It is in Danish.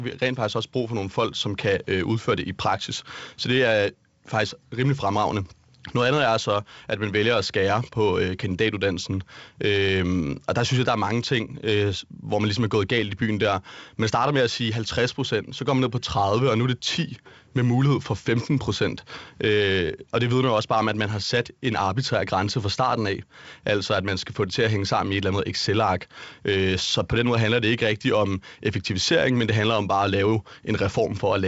har vi rent faktisk også brug for nogle folk, som kan øh, udføre det i praksis. Så det er faktisk rimelig fremragende. Noget andet er så, at man vælger at skære på øh, kandidatuddannelsen. Øh, og der synes jeg, der er mange ting, øh, hvor man ligesom er gået galt i byen der. Man starter med at sige 50 procent, så går man ned på 30, og nu er det 10 med mulighed for 15 procent. Øh, og det vidner også bare om, at man har sat en arbitrær grænse fra starten af. Altså, at man skal få det til at hænge sammen i et eller andet Excel-ark. Øh, så på den måde handler det ikke rigtigt om effektivisering, men det handler om bare at lave en reform for at